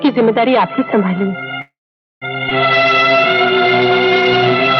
की जिम्मेदारी आप ही संभालिए